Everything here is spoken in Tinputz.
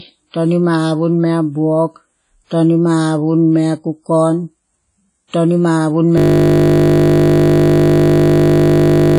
tonium a havun mea buok, tonium a havun mea kukon, tonium a havun